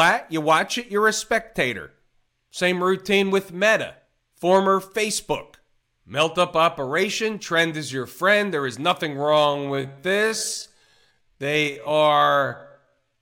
flat, you watch it, you're a spectator. Same routine with Meta, former Facebook. Melt up operation. Trend is your friend. There is nothing wrong with this. They are,